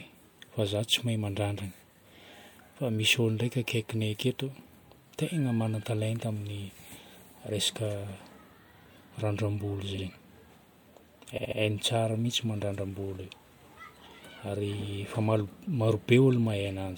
e fa za tsy mahay mandrandrana. Fa misy olo ndraika akaikinay aketo tegna magnan-talenta amin'ny resaka randram-bolo zegny. Hainy tsara mihitsy ny mandrandram-bolo. Ary efa maro- marobe olo mahay ananjy.